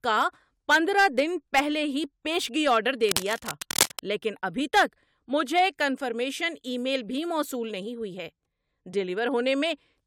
کا پندرہ دن پہلے ہی پیشگی آرڈر دے دیا تھا لیکن ابھی تک مجھے کنفرمیشن ای میل بھی موصول نہیں ہوئی ہے۔ ڈیلیور ہونے میں